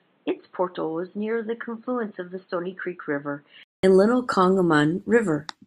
Its portal was near the confluence of the Stonycreek River and Little Conemaugh River.